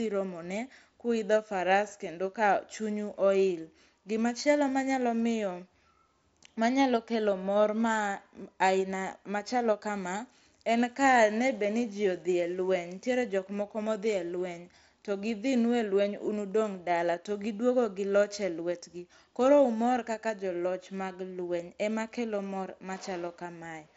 udhiromone, kuidho faras kendo ka chunyu oil. Gimachielo manyalo miyo, manyalo kelo mor ma aina machalo kama, en ka ne be ni ji odhi e lweny. Nitiere jok moko modhi e lweny. To gidhinu e lweny to un udong' dala to giduogo gi loch e lwetgi. Koro umor kaka joloch mag lweny, ema kelo mor machalo kamae.